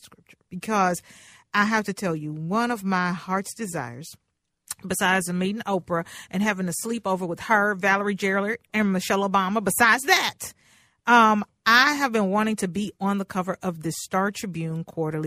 scripture because I have to tell you, one of my heart's desires besides meeting Oprah and having a sleepover with her, Valerie Jarrett, and Michelle Obama, besides that, um, I have been wanting to be on the cover of the Star Tribune quarterly